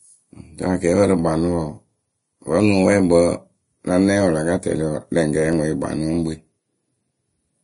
mɨŋ akɛɛpǝ rɨ kpanʊ wɔ wǝ́ nɨŋ wɛɛkpǝ la nɛŋwǝ wǝ la ka tɛlɩ wɔ lɛŋkɛɛ ŋwe kpanʊ wɨ